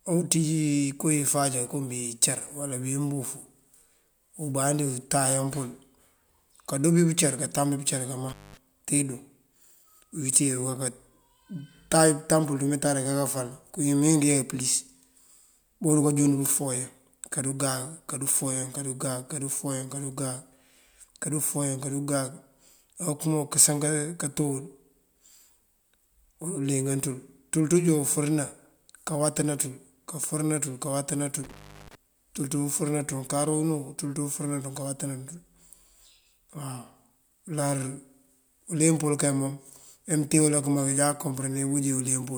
ontíj inko ifácal kom bí incar uwala bí mbufú, ombandí etayan pul. Kabídoo pëcar untani pëcar kamaŋ tedun uwíiţe kantan pël ţí umetari akaka fal këwín míingiye pëtíis. Bunkërú jund pëfooyan, korëngal korufooyan, korëngal korufooyan, korëngal korufooyan, korëngal okëma unkësan kato wul unlingan ţël. Ţul ţí unjoon ufërëna, kawatëna ţul kafërëna ţul, kawatëna ţul. Ţul ţí unjoon ufërëna ţun karo unú ţul ţí uwatëna. Aw uláar uleemp wël kay mom ajá mënteen wul këmaŋ kajawalir uleemp wul